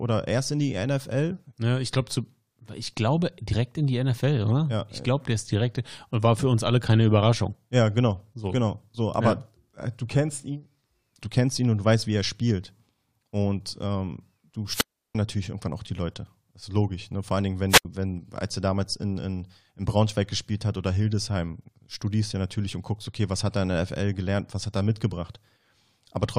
oder erst in die NFL? Ja, ich glaube zu ich glaube direkt in die NFL, oder? Ja. Ich glaube, der ist direkt und war für uns alle keine Überraschung. Ja, genau. So. Genau. So, aber ja. Äh, du kennst ihn, du kennst ihn und du weißt, wie er spielt. Und ähm, du natürlich irgendwann auch die Leute. Das ist logisch. Ne? Vor allen Dingen, wenn du, wenn, als er damals in, in, in Braunschweig gespielt hat oder Hildesheim, studierst du ja natürlich und guckst, okay, was hat er in der NFL gelernt, was hat er mitgebracht. Aber